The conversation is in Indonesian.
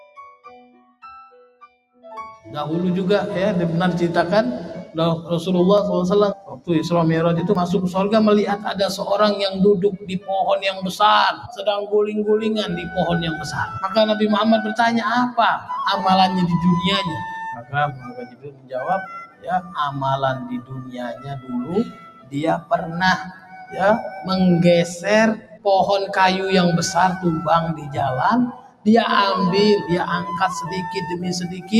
Dahulu juga ya benar ceritakan Rasulullah SAW waktu Isra Mi'raj itu masuk surga melihat ada seorang yang duduk di pohon yang besar sedang guling-gulingan di pohon yang besar maka Nabi Muhammad bertanya apa amalannya di dunianya maka maka Jibril menjawab ya amalan di dunianya dulu dia pernah ya menggeser pohon kayu yang besar tumbang di jalan dia ambil dia angkat sedikit demi sedikit